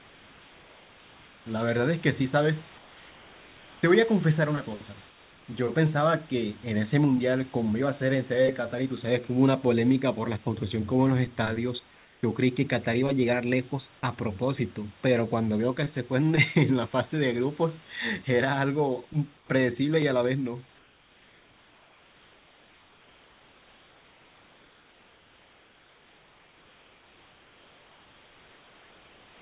la verdad es que sí, ¿sabes? Te voy a confesar una cosa. Yo pensaba que en ese mundial, como iba a ser en sede de Qatar, y tú sabes que hubo una polémica por la construcción como en los estadios, yo creí que Qatar iba a llegar lejos a propósito, pero cuando veo que se fue en, en la fase de grupos, era algo predecible y a la vez no.